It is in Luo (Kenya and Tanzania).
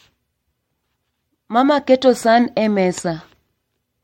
Mama keto san e mesa